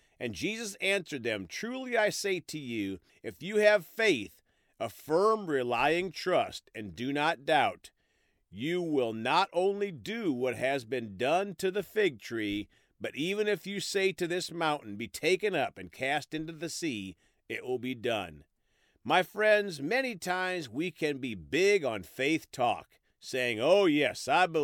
And Jesus answered them, Truly I say to you, if you have faith, a firm, relying trust, and do not doubt, you will not only do what has been done to the fig tree, but even if you say to this mountain, Be taken up and cast into the sea, it will be done. My friends, many times we can be big on faith talk, saying, Oh, yes, I